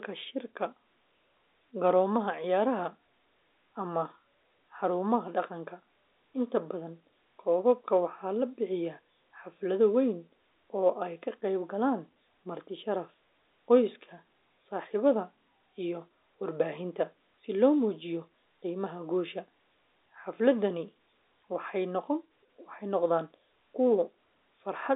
shirarka, garoomada ciyaaraha, ama xarumaha dhaqanka. Inta badan, koobabka waxaa la bixiyaa xaflado weyn oo ay ka qeyb galaan marti sharaf, qoyska, saaxiibada, iyo warbaahinta, si loo muujiyo qiimaha guusha. Xafladahani waxay noqdaan kuwo farxad